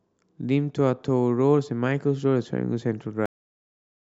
Lim Tua Tow Road Saint Michael's Road and Serangoon Central Drive